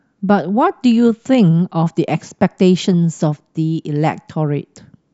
but what do you think of the expectations of the electorate